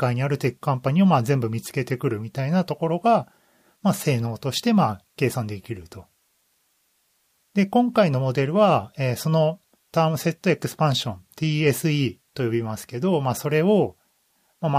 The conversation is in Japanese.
界にあるテックカンパニーを、まあ、全部見つけてくるみたいなところが、まあ、性能として、まあ、計算できると。で、今回のモデルは、そのタームセットエクスパンション、TSE と呼びますけど、まあ、それを、まあ、マ